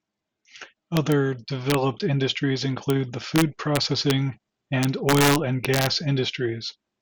Other developed industries include the food processing and oil and gas industries.